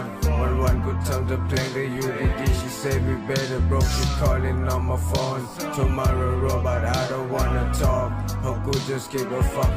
One to วันวันกูทำแต่เพลงแต่อยู่ดีๆ she say we better broke she calling on my phone tomorrow robot I don't wanna talk เพราะกู just give a fuck